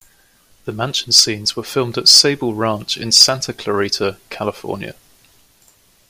The mansion scenes were filmed at Sable Ranch in Santa Clarita, California.